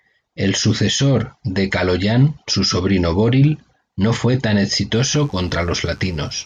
El sucesor de Kaloyan, su sobrino Boril no fue tan exitoso contra los latinos.